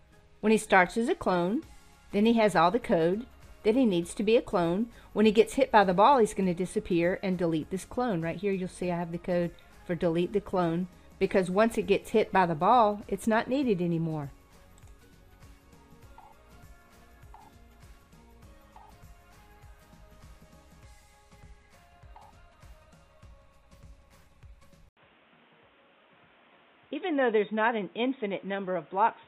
When he starts as a clone, then he has all the code that he needs to be a clone. When he gets hit by the ball, he's going to disappear and delete this clone. Right here, you'll see I have the code for delete the clone because once it gets hit by the ball, it's not needed anymore. Even though there's not an infinite number of blocks